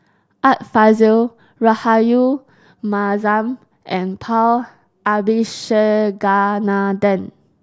Art Fazil Rahayu Mahzam and Paul Abisheganaden